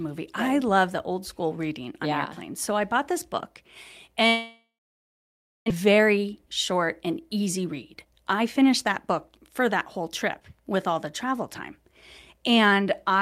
movie. Right. I love the old school reading on yeah. airplanes. So I bought this book, and very short and easy read. I finished that book for that whole trip with all the travel time. And I